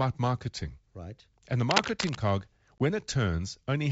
about marketing, right? And the marketing cog, when it turns, only has